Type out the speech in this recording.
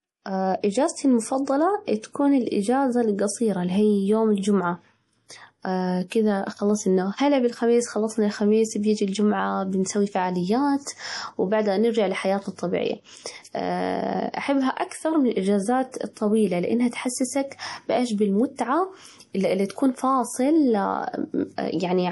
إجازتي المفضلة تكون الإجازة الجصيرة، اللي هي يوم الجمعة، كذا خلصنا هلا بالخميس، خلصنا الخميس بيجي الجمعة بنسوي فعاليات، وبعدها نرجع لحياتنا الطبيعية، أحبها أكثر من الإجازات الطويلة، لأنها تحسسك بإيش ؟بالمتعة اللي تكون فاصل يعني